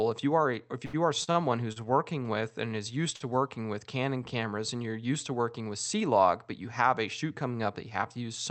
if you are if you are someone who's working with and is used to working with Canon cameras and you're used to working with C-Log, but you have a shoot coming up that you have to use